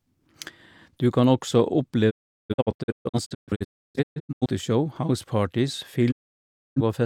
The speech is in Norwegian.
Du kan også oppleve teater- og danseforestillinger, moteshow, house-parties, film, og